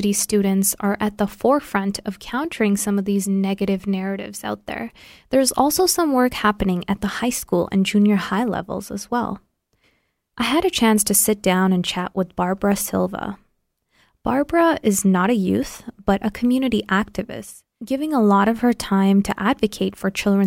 students are at the forefront of countering some of these negative narratives out there, there's also some work happening at the high school and junior high levels as well. I had a chance to sit down and chat with Barbara Silva. Barbara is not a youth, but a community activist, giving a lot of her time to advocate for children's